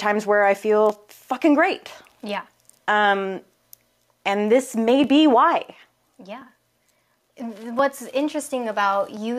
times where I feel fucking great. Yeah. Um, and this may be why. Yeah. What's interesting about you